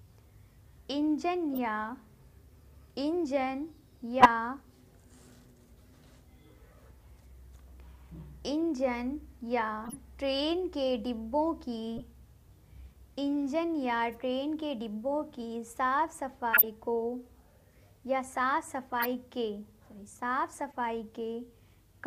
engine या engine या engine या ट्रेन के डिब्बों की इंजन या ट्रेन के डिब्बों की साफ़ सफाई को या साफ़ सफाई के सॉरी साफ़ सफाई के